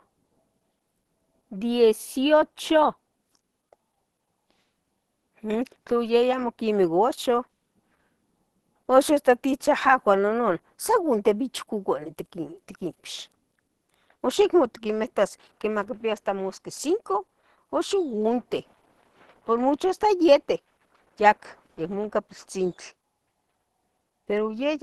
dieciocho, umm tla oyaya amo quemeh uxa, uxa hasta tich ahahua nononah saun tibichcoconeh tiqui tiquimpix ux acmo itquimitas quemacpia hasta mos de cinco uxa unteh por mucho hasta iete yac yeh ohnca piltzintli, pero yeyah